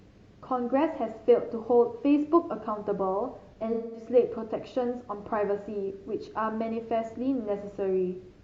congress has failed to hold Facebook accountable and legislate protections on privacy which are manifestly necessary